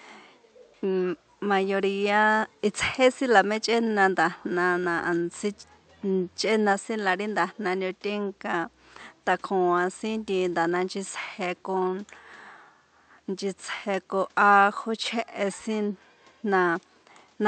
mm mayoría itsjé sin la mé chꞌéna nda̱jna na ntsí chꞌéna sin la ri nda̱jna ñotínka a tjakoa̱ sin nti nda̱jna nchetsje con nchetsje ko ajo chjéhe sin na